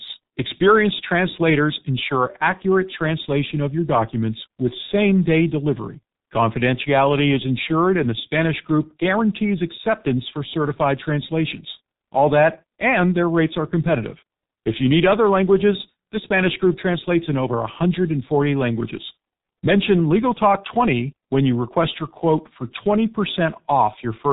Experienced translators ensure accurate translation of your documents with same day delivery. Confidentiality is ensured, and the Spanish Group guarantees acceptance for certified translations. All that, and their rates are competitive. If you need other languages, the Spanish group translates in over 140 languages. Mention Legal Talk 20 when you request your quote for 20% off your first